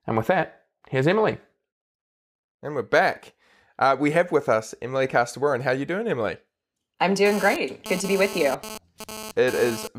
And with that, here's Emily. And we're back. Uh, we have with us Emily Castor Warren. How are you doing, Emily? I'm doing great. Good to be with you. It is